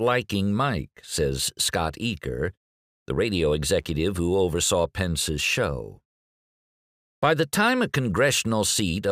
liking Mike, says Scott Eaker, the radio executive who oversaw Pence's show. By the time a congressional seat